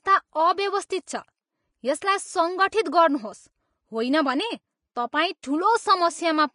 अव्यवस्थित छ! यसलाई सङ्गठित गर्नुहोस्, होइन भने तपाईँ ठुलो समस्यामा